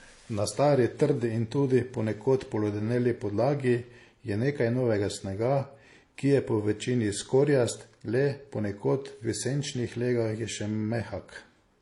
Na stari, trdi in tudi ponekod poledeneli podlagi je nekaj novega snega, ki je povečini skorjast, le ponekod v senčnih legah je še mehak.